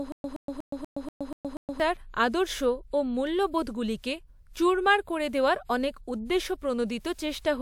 আদর্শ ও মূল্যবোধগুলিকে চূড়মার করে দেওয়ার অনেক উদ্দেশ্য প্রণোদিত চেষ্টা